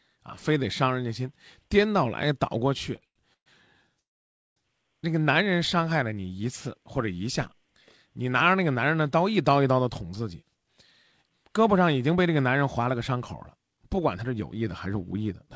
啊，非得伤人家心，颠倒来倒过去。那个男人伤害了你一次或者一下，你拿着那个男人的刀，一刀一刀的捅自己，胳膊上已经被这个男人划了个伤口了。不管他是有意的还是无意的，他